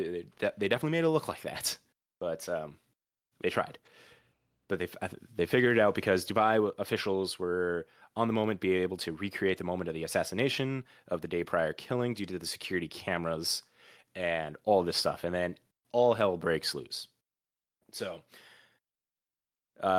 they they definitely made it look like that, but um, they tried. But they they figured it out because Dubai officials were on the moment be able to recreate the moment of the assassination of the day prior killing due to the security cameras and all this stuff, and then all hell breaks loose. So uh,